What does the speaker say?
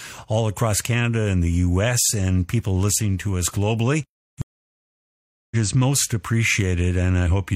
all across Canada and the U.S. and people listening to us globally. is most appreciated, and I hope you